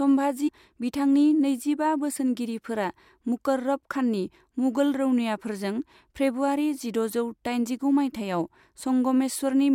सम्भाजी बिथांनि नैजिबा बोसोनगिरिफोरा मुकर्रब खाननि मुगल रौनियाफोरजों फ्रेब्रुवारि जिद'जौ दाइनजिगु मायथाइयाव संगमेश्वरनि